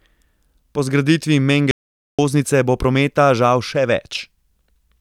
Po zgraditvi mengeške obvoznice bo prometa žal še več.